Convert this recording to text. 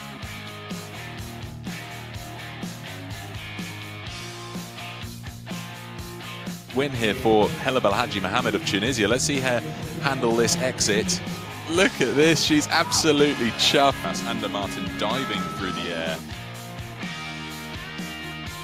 win here for Hela Haji Mohamed of Tunisia. Let's see her handle this exit. Look at this, she's absolutely chuffed. That's Ander Martin diving through the air.